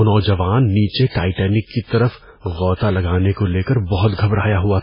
نوجوان نیچے ٹائٹینک کی طرف غوطہ لگانے کو لے کر بہت گھبرایا ہوا